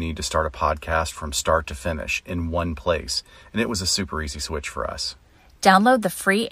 need to start a podcast from start to finish in one place, and it was a super easy switch for us. Download the free